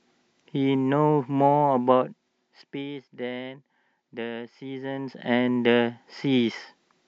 he know more about space than the seasons and the seas